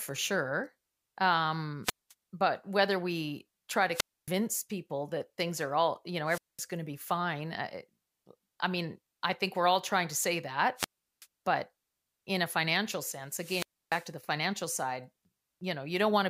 for sure um, but whether we try to convince people that things are all you know going to be fine I, uh, I mean i think we're all trying to say that but in a financial sense. the financial side, you know, you don't want to